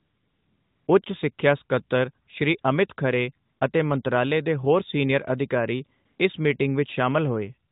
ਉੱਚ ਸਿੱਖਿਆ ਸਕੱਤਰ ਸ਼਼੍ਰੀ ਅਮਿਤ ਖਰੇ ਅਤੇ ਮੰਤਰਾਲੇ ਦੇ ਹੋਰ ਸੀਨੀਅਰ ਅਧਿਕਾਰੀ ਇਸ ਮੀਟਿੰਗ ਵਿੱਚ ਸ਼ਾਮਲ ਹੋਏ।